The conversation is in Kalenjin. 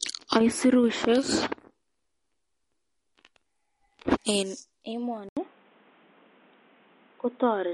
isurusyek eng emani kotoreti